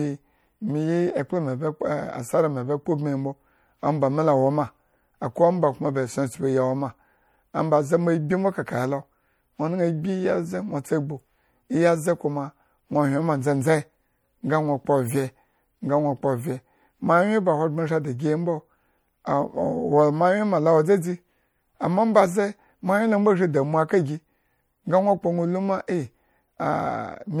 mbi me yi ekplo me ba eeh asara me ba kpo ubmihi mbo, omba mii lo awo ma, ambo ze mbo agbi mbo kakahe lo, nwo ñan agbiiyi aze nwo tsugbu, iyi ze kuma. nwo hyen ma ndzendze, nga nwo kpo ovye, nga nwo kpo ovye moanwyenba ahogbren shridi gi mbo, aw aw awo moanwyenmu la wo dzadzi amma omba ze moawyenlon shri damuwa aka gi nga nwo kpo nga nwo lu ma me